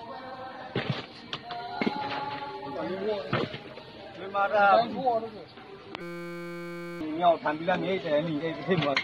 ီမှာဒါဒမြောက်ထန်ပြီးလားမြေတယ်နေတယ်တစ်ထိမှာ